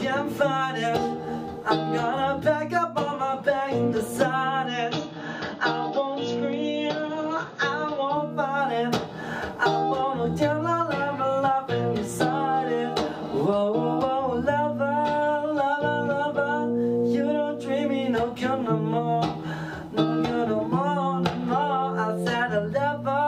got I'm gonna pack up all my bags and decide it I won't scream, I won't fight it I wanna tell my of my love and decide it Whoa, whoa, whoa, lover, lover, lover You don't treat me no good no more No good no more, no more I said a lover,